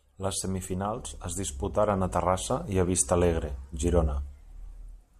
Les semifinals es disputaren a Terrassa i a Vista Alegre, Girona.